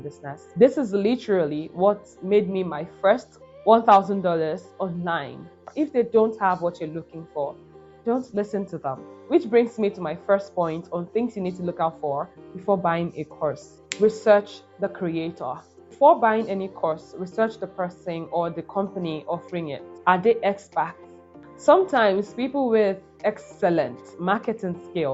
business. This is literally what made me my first $1,000 online. If they don't have what you're looking for, don't listen to them. Which brings me to my first point on things you need to look out for before buying a course. Research the creator. Before buying any course, research the person or the company offering it. Are they experts? Sometimes people with excellent marketing skills